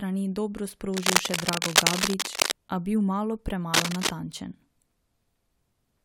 strani dobro sprožil še Drago Gabrić, a bil malo premalo natančen.